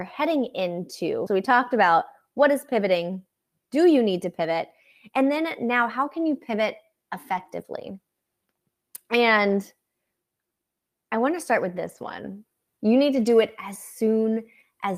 heading into. So we talked about what is pivoting? Do you need to pivot? And then now, how can you pivot effectively? And I want to start with this one you need to do it as soon as